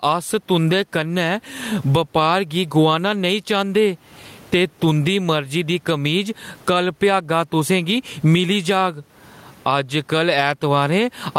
अस तुंʼदे कन्नै बपार गी गोआना नेईं चांह्दे ते तुंʼदी मर्जी दी कमीज कल्ल भ्यागा तुसेंगी मिली जाह्‌ग। अजकल्ल ऐतबारें